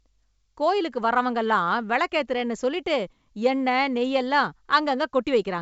கோயிலுக்கு வர்றவங்க எல்லாம் விளக்கு ஏத்துற சொல்லிட்டு என்ன நெய் எல்லாம் அங்க அங்க கொட்டி வைக்கிறாங்க